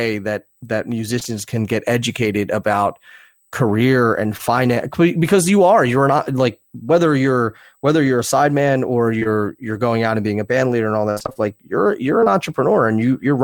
that that musicians can get educated about career and finance because you are you're not like whether you're whether you're a sideman or you're you're going out and being a band leader and all that stuff like you're you're an entrepreneur and you you're